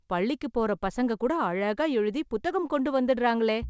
பள்ளிக்குப் போற பசங்க கூட அழகா எழுதி, புத்தகம் கொண்டு வந்துடறாங்களே..